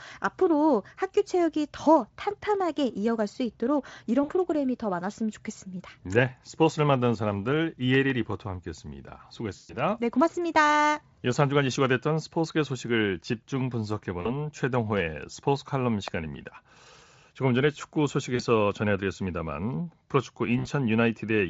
앞으로 학교 체육이 더 탄탄하게 이어갈 수 있도록 이런 프로그램이 더 많았으면 좋겠습니다. 네, 스포츠를 만드는 사람들 이혜리 리포터와 함께했습니다. 수고했습니다. 네, 고맙습니다. 이어서 한 주간 이슈가 됐던 스포츠계 소식을 집중 분석해보는 최동호의 스포츠 칼럼 시간입니다. 조금 전에 축구 소식에서 전해드렸습니다만 프로축구 인천 유나이티드의